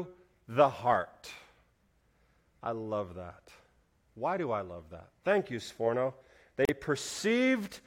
the heart. I love that. Why do I love that? Thank you, Sforno. They perceived